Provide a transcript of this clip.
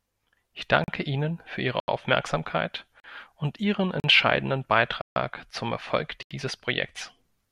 Ich danke Ihnen für Ihre Aufmerksamkeit und Ihren entscheidenden Beitrag zum Erfolg dieses Projekts.